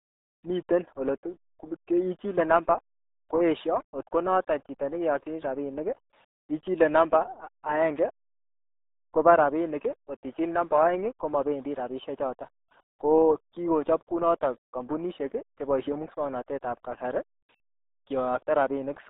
miten ole ichile namba koesho. Kotko notok chito nekeyokchi rabinik, ichile namba agenge, koba rabinik. Kot ichil namba aeng, komabendi rabisiek choton. Ko kikochop kunotok kampunishek, cheboisie muswoknotetab kasari, kiyotko rabinik